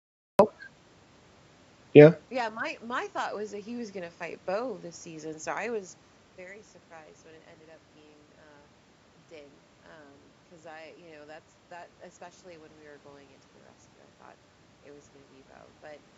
With, yeah. Yeah. My my thought was that he was going to fight Bo this season, so I was very surprised when it ended up being uh, Din, because um, I, you know, that's that. Especially when we were going into the rescue, I thought it was going to be Bo, but